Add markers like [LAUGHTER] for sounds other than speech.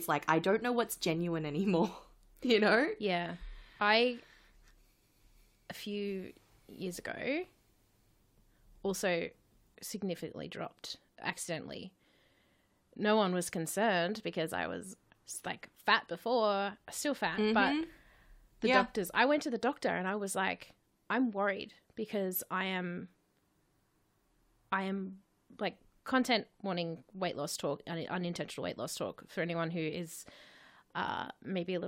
like I don't know what's genuine anymore, [LAUGHS] you know? Yeah. I a few years ago also significantly dropped accidentally. No one was concerned because I was like fat before, still fat, mm-hmm. but the yeah. doctors, I went to the doctor and I was like, I'm worried because I am I am like content wanting weight loss talk, un- unintentional weight loss talk for anyone who is uh, maybe a little